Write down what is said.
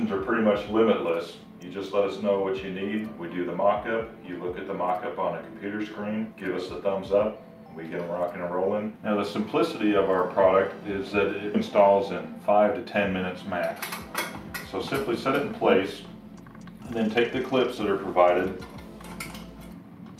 are pretty much limitless. You just let us know what you need. We do the mock-up. You look at the mock-up on a computer screen, give us the thumbs up, we get them rocking and rolling. Now the simplicity of our product is that it installs in five to 10 minutes max. So simply set it in place and then take the clips that are provided,